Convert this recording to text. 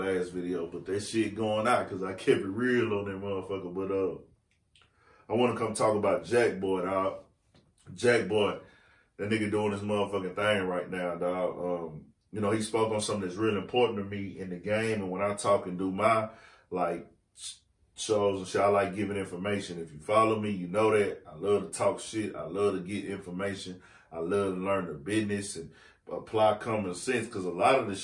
last video, but that shit going out because I kept it real on that motherfucker. But uh, I want to come talk about Jack Boy, dog. Jack Boy, that nigga doing his motherfucking thing right now, dog. Um, you know, he spoke on something that's really important to me in the game, and when I talk and do my like shows and shit. I like giving information. If you follow me, you know that. I love to talk shit. I love to get information. I love to learn the business and apply common sense because a lot of the